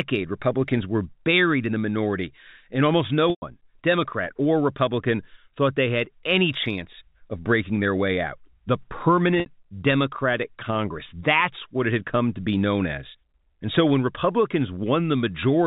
decade, Republicans were buried in the minority, and almost no one, Democrat or Republican, thought they had any chance of breaking their way out. The permanent Democratic Congress. That's what it had come to be known as. And so when Republicans won the majority